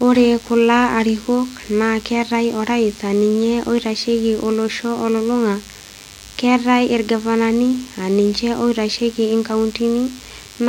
Ore kulo arikok naa keatai orais naa ninye oitasheiki olosho olulung'a, keatai ilgavanani aa ninche oitasheiki inkauntini